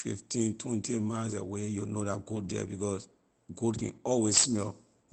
fifteen twenty miles away you will know la goat the because goat can always smell